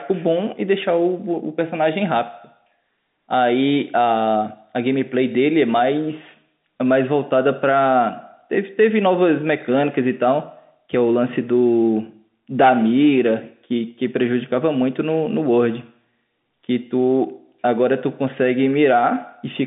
bom e deixar o, o personagem rápido. Aí a, a gameplay dele é mais, é mais voltada pra. Teve, teve novas mecânicas e tal, que é o lance do da mira, que, que prejudicava muito no, no Word. Que tu agora tu consegue mirar e fica